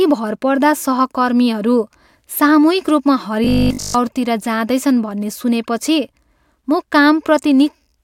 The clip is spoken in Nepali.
भरपर्दा सहकर्मीहरू सामूहिक रूपमा हरियाली चउरतिर जाँदैछन् भन्ने सुनेपछि म कामप्रति निकै